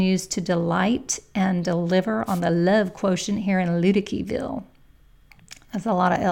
to delight and deliver on the love quotient here in Ludicyville. That's a lot of